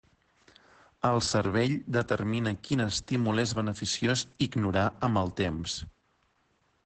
El cervell determina quin estímul és beneficiós ignorar amb el temps.